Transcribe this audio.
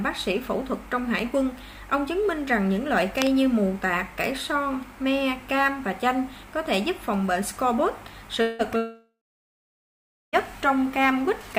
bác sĩ phẫu thuật trong hải quân. Ông chứng minh rằng những loại cây như mù tạt, cải son, me, cam và chanh có thể giúp phòng bệnh scorbut. Sự thật nhất trong cam, quýt,